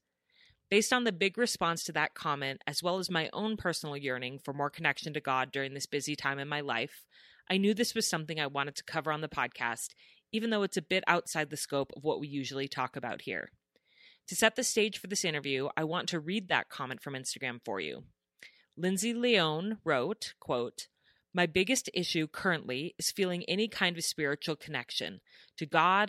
Based on the big response to that comment, as well as my own personal yearning for more connection to God during this busy time in my life, I knew this was something I wanted to cover on the podcast, even though it's a bit outside the scope of what we usually talk about here. To set the stage for this interview, I want to read that comment from Instagram for you. Lindsay Leone wrote, quote, my biggest issue currently is feeling any kind of spiritual connection to God,